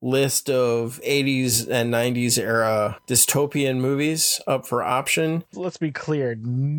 list of 80s and 90s era dystopian movies up for option. Let's be clear, new